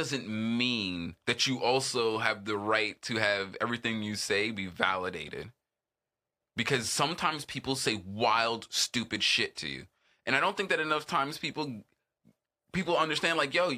doesn't mean that you also have the right to have everything you say be validated. Because sometimes people say wild, stupid shit to you. And I don't think that enough times people people understand like, yo,